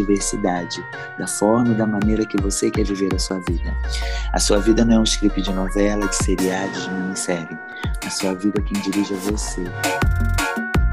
diversidade da forma e da maneira que você quer viver a sua vida. A sua vida não é um script de novela, de seriado, de minissérie. A sua vida quem dirige é você.